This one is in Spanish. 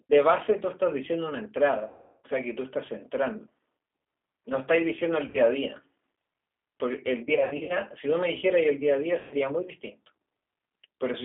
de base tú estás diciendo una entrada. sea, que tú estás entrando. No estáis diciendo el día a día. Porque el día a día, si tú me dijeras el día a día, sería muy distinto. Pero si